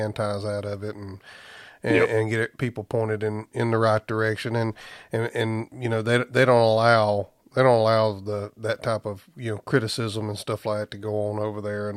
antis out of it and. And, yep. and get it, people pointed in, in the right direction, and, and, and you know they they don't allow they don't allow the that type of you know criticism and stuff like that to go on over there, and